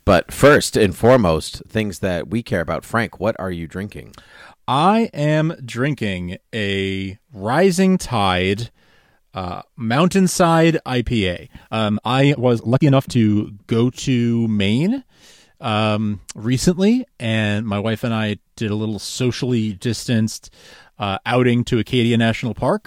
but first and foremost, things that we care about. Frank, what are you drinking? I am drinking a Rising Tide uh, Mountainside IPA. Um, I was lucky enough to go to Maine um, recently, and my wife and I did a little socially distanced uh, outing to Acadia National Park,